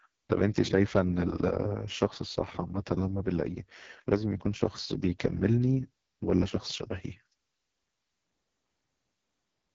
طب انت شايفة ان ال- الشخص الصح عامة لما بنلاقيه لازم يكون شخص بيكملني ولا شخص شبهي؟